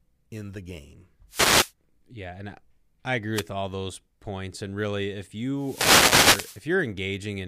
in the game. Yeah, and I, I agree with all those points and really if you are if you're engaging in